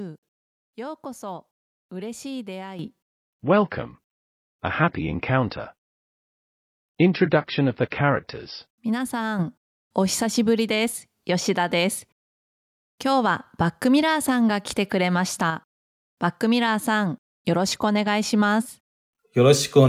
ようこそ嬉しい出会い Welcome A happy encounter Introduction of the characters 皆さんお久しぶりです吉田です今日はバックミラーさんが来てくれましたバックミラーさんよろしくお願いしますよろしくお